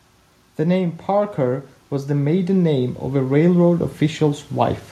The name Parker was the maiden name of a railroad official's wife.